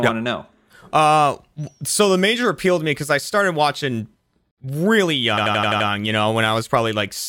want to know. Uh so the major appeal to me cuz I started watching really young, you know, when I was probably like